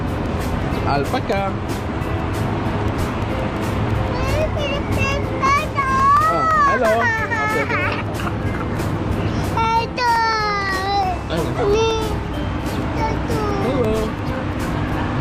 Alpaka Alpaka Hello